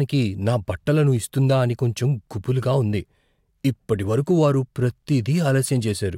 నా బట్టలను ఇస్తుందా అని కొంచెం గుబులుగా ఉంది. ఇప్పటివరకు, వారు ప్రతీది ఆలస్యం చేశారు.